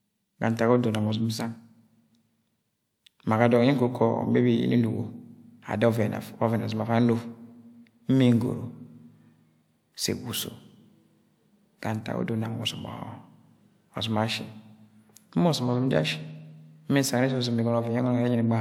ga ntak odo nam oz m nsang ma ga dọng ye nkukọ maybe ye nnunugo ada ọvẹn ozṫm afa ano nmi nsoro sẹ ẹwa uso ga ntak odo nam ọsọm ọzṫm ashi, nma ọsọm ọzṫm jẹ ashi nmi nsang nnẹ ozṫm egono ọvẹn ẹrẹ ẹnyi ni